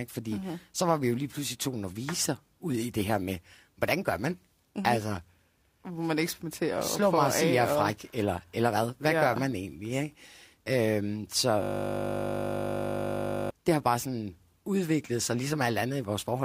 ikke? Fordi mm-hmm. så var vi jo lige pludselig to noviser ud i det her med, hvordan gør man? Mm-hmm. Altså, hvor man eksperimenterer. Slå mig og sige, jeg er fræk, eller, eller hvad? Hvad ja. gør man egentlig? Ikke? Øhm, så, det har bare sådan udviklet sig, ligesom alt andet i vores forhold